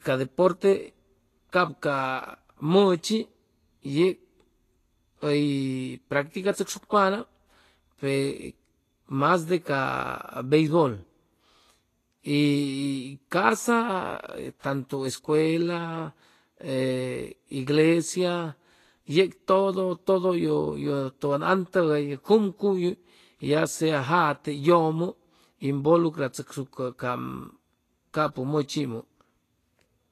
ca deporte cap ca mʉchi yeg hʉy practicachʉcsucpanam pe masde ca beisbol y ca'sa tantu escuela e iglesia yeg todo todo yʉ yʉ tʉwan antʉgay ye cumcuy ya sea jate yʉmʉ involucrachʉsucʉ capʉ mʉchimʉ